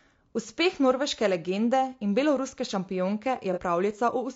Uspeh norveške legende in beloruske šampionke je pravljica o